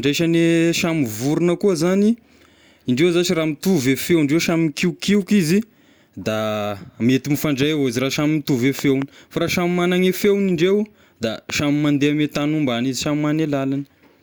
fifandraisane samy vorogna koa zagny, indreo zashy raha mitovy a feondreo samy mikiokioky izy da mety mifandray avao izy raha samy e feogny, fa raha samy magnan'ny feogny indreo da samy mandeha amin'ny tagny hombany izy, samy magna e lalagny.